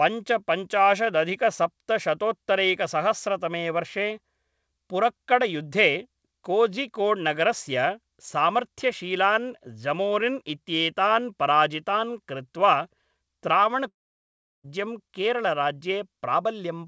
पञ्चपञ्चाशदधिकसप्तशतोत्तरैकसहस्रतमे वर्षे पुरक्कड्युद्धे कोझिकोड्नगरस्य सामर्थ्यशीलान् जमोरिन् इत्येतान् पराजितान् कृत्वा त्रावणकोर् राज्यं केरलराज्ये प्राबल्यं